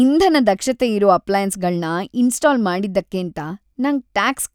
ಇಂಧನ-ದಕ್ಷತೆಯಿರೋ ಅಪ್ಲಾಯನ್ಸ್‌ಗಳ್ನ ಇನ್ಸ್ಟಾಲ್ ಮಾಡಿದ್ದಕ್ಕೇಂತ ನಂಗ್ ಟ್ಯಾಕ್ಸ್